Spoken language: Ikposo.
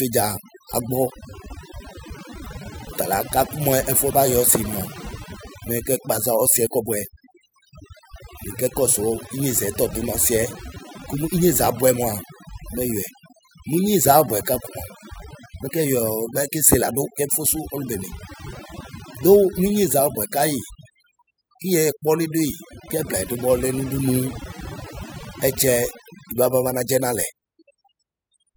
ufiadza agbɔ. talaka ku mu ɛfɔ ba yɔsi mua, mɛ kɛ kpaza ɔsiɛ kɔbʋɛ nkɛ kɔsu inyeʒɛ tɔdu nɔsiɛ, kumu inyeʒɛ abʋɛ mua mɛyɔɛ. Muinyeʒa abʋɛ kakomua. mɛ kɛyɔɔ mɛ kese Ladu kɛfusu ɔlubene. Du muinyeʒa abʋɛ kayi, kiyɛ ɛkpɔlʋdui. kɛblayidu bɔɔlɛ nudunu ɛtsɛ ibabana dɛɛ nalɛ.